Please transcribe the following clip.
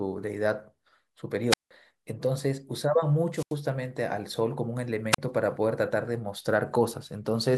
su deidad superior. Entonces usaban mucho justamente al sol como un elemento para poder tratar de mostrar cosas. Entonces